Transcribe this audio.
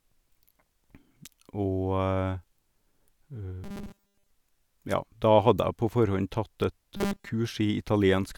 Og, ja, da hadde jeg på forhånd tatt et kurs i italiensk,